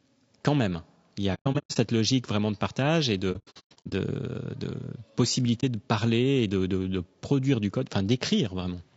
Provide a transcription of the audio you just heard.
quand même. Il y a quand même cette logique vraiment de partage et de, de, possibilité de parler et de, produire du code, enfin d'écrire vraiment.